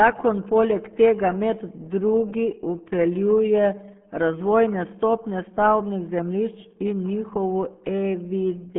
Zakon poleg tega med drugi vpeljuje razvojne stopnje stavbnih zemljišč in njihovo